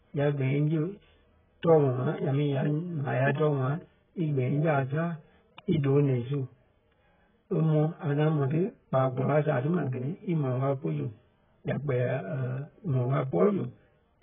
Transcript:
Ya gbɛ̃́ɛŋ zi- tɔɔ ŋɔŋ ŋa ya mi ya m̀á yái tɔɔ ŋɔŋ ŋa í gbɛ̃́ɛŋ zàa-saa í doo ǹeɣii su e mɔ́. A ŋaŋ mɔ́ ti kpaa gɔlɔ a sàa ti ma gɛ ni í mɔlɔŋ kao pú zu. Ya kpɛɛ mɔlɔŋ kao púɔɔ zu